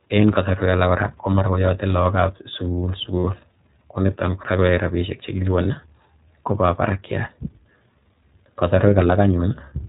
en kasarwek alak kora ko mara koyote lagokab sugul sugul, ko nito kora koyae rabishek che kiliponi koba barakyat. Kasarwek alak anyunole